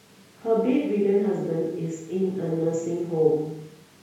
her bedridden husband is in a nursing home